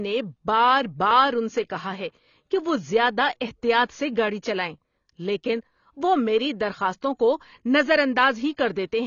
نے بار بار ان سے کہا ہے کہ وہ زیادہ احتیاط سے گاڑی چلائیں، لیکن وہ میری درخواستوں کو نظر انداز ہی کر دیتے